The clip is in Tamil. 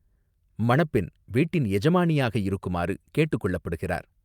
மணப்பெண், வீட்டின் எஜமானியாக இருக்குமாறு கேட்டுக்கொள்ளப்படுகிறார்.